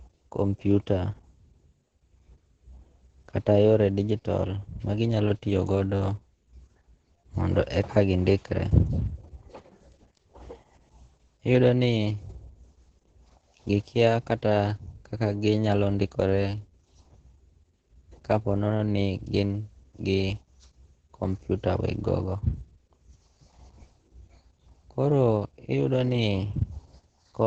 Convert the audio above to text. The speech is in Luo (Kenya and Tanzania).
kompyuta kata yore digitol maginyalo tiyo godo mondo eka gindikre. Iyudo ni gikia kata kaka ginyalo ndikore kapo nono ni gin gi kompyuta weg gogo. Koro iyudo ni